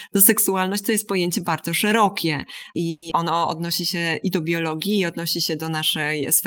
to seksualność to jest pojęcie bardzo szerokie i ono odnosi się i do biologii, odnosi się do naszej sfery